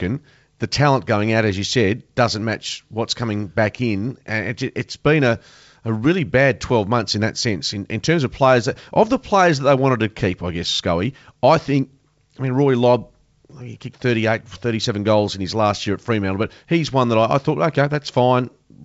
the talent going out, as you said, doesn't match what's coming back in, and it, has been a a really bad 12 months in that sense in, in terms of players that, of the players that they wanted to keep I guess Scully I think I mean Rory Lobb he kicked 38 37 goals in his last year at Fremantle but he's one that I, I thought okay that's fine